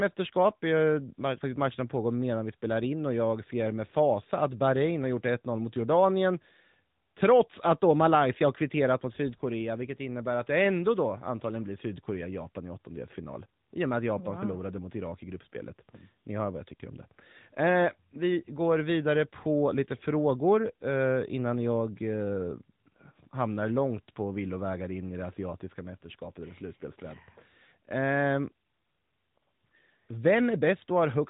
mästerskap, faktiskt matcherna pågår medan vi spelar in och jag ser med fasa att Bahrain har gjort 1-0 mot Jordanien. Trots att då Malaysia har kvitterat mot Sydkorea, vilket innebär att det ändå då antagligen blir Sydkorea-Japan i åttondelsfinal. I och med att Japan wow. förlorade mot Irak i gruppspelet. Ni hör vad jag tycker om det. Eh, vi går vidare på lite frågor eh, innan jag eh, hamnar långt på villovägar in i det asiatiska mästerskapet eller slutspelsträd. Ehm, vem är bäst och har högst